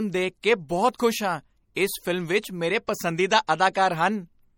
ਦੇਖ ਕੇ ਬਹੁਤ ਖੁਸ਼ ਹਾਂ। ਇਸ ਫ਼ਿਲਮ ਵਿੱਚ ਮੇਰੇ ਪਸੰਦੀਦਾ ਅਦਾਕਾਰ ਹਨ।